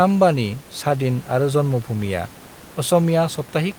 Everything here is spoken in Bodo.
असम बानी, सादिन आरो जन्मभूमिया असमिया साप्ताहिक